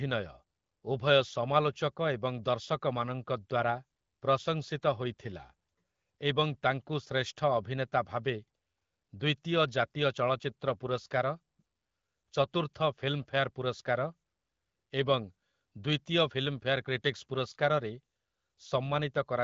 ଅଭିନୟ ଉଭୟ ସମାଲୋଚକ ଏବଂ ଦର୍ଶକମାନଙ୍କ ଦ୍ୱାରା ପ୍ରଶଂସିତ ହୋଇଥିଲା, ଏବଂ ତାଙ୍କୁ ଶ୍ରେଷ୍ଠ ଅଭିନେତା ଭାବେ ଦ୍ୱିତୀୟ ଜାତୀୟ ଚଳଚ୍ଚିତ୍ର ପୁରସ୍କାର, ଚତୁର୍ଥ ଫିଲ୍ମଫେୟାର୍ ପୁରସ୍କାର ଏବଂ ଦ୍ୱିତୀୟ ଫିଲ୍ମଫେୟାର କ୍ରିଟିକ୍‌ସ ପୁରସ୍କାରରେ ସମ୍ମାନିତ